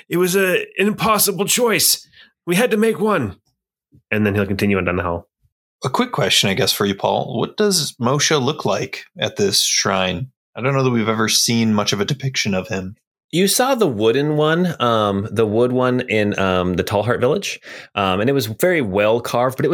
it was a, an impossible choice. We had to make one. And then he'll continue on down the hall a quick question, I guess, for you, Paul. What does Moshe look like at this shrine? I don't know that we've ever seen much of a depiction of him. You saw the wooden one, um, the wood one in um, the Tallheart Village, um, and it was very well carved, but it